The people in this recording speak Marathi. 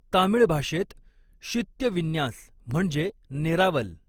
तामीळ भाषेत शित्य विन्यास म्हणजे नेरावल.